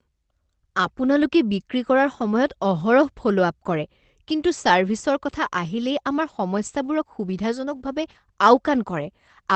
আপোনালোকে বিক্ৰী কৰাৰ সময়ত অহৰহ ফ'ল' আপ কৰে কিন্তু ছাৰ্ভিছৰ কথা আহিলেই আমাৰ সমস্যাবোৰক সুবিধাজনকভাৱে আওকাণ কৰে